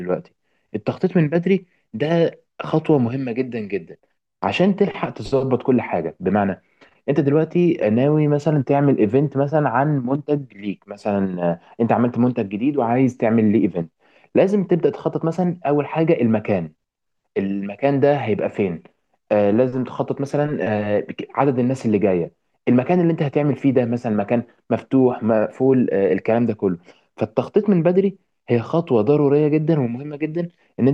دلوقتي التخطيط من بدري ده خطوه مهمه جدا جدا عشان تلحق تظبط كل حاجه بمعنى انت دلوقتي ناوي مثلا تعمل ايفنت مثلا عن منتج ليك مثلا آه، انت عملت منتج جديد وعايز تعمل ليه ايفنت لازم تبدا تخطط مثلا اول حاجه المكان المكان ده هيبقى فين آه لازم تخطط مثلا آه بك- عدد الناس اللي جايه المكان اللي انت هتعمل فيه ده مثلا مكان مفتوح مقفول آه الكلام ده كله فالتخطيط من بدري هي خطوه ضروريه جدا ومهمه جدا ان انت